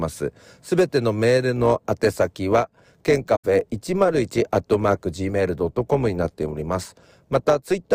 ます。すべてのメールの宛先は、ケンカフェ 101-gmail.com になっております。また、ツイッタ